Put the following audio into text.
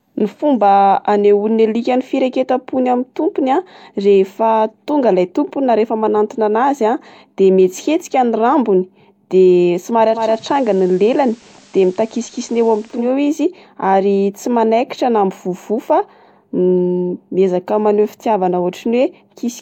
Ny fomba anehoan'ny alika ny fireketam-pony amin'ny tompony a, rehefa tonga ilay tompony na rehefa manantona an'azy a de mietsiketsika ny rambony de somary atrangany ny lelany de mitakisikisina eo amin'ny tompony eo izy ary tsy manaikitra na mivovoa fa miezaka maneho fitiavana otriny oe